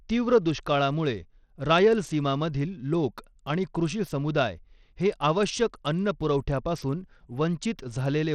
तीव्र दुष्काळामुळे, रायलसीमामधील लोक आणि कृषी समुदाय हे आवश्यक अन्न पुरवठ्यापासून वंचित झालेले